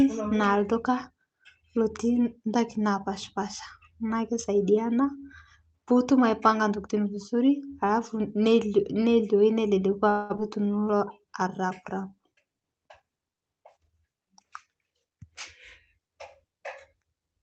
naa ldukaa looti ndaaki napaashpasha. Naa keisaidia ena puutum aipaanga ntokitin vizuri aas neloe neleleku abaki tiniloo araprap.